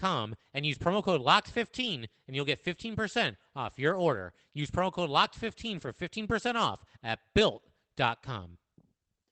and use promo code LOCKED15 and you'll get 15% off your order. Use promo code LOCKED15 for 15% off at built.com.